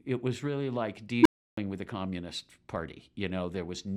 it was really like de- dealing with the Communist Party. You know, there was